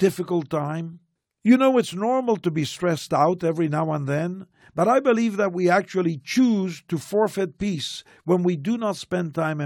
difficult time? You know, it's normal to be stressed out every now and then, but I believe that we actually choose to forfeit peace when we do not spend time